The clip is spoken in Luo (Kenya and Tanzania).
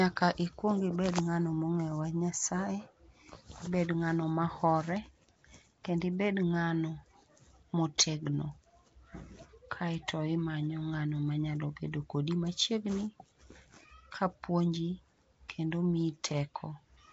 Nyaka ikuong ibed ng'ano mong'eyo wach Nyasaye, ibed ng'ano mahore kendo ibed ng'ano motegno. Kae to imanyo ng'ano manyalo bedo kodi machiegni, ka puonji kendo omiyi teko.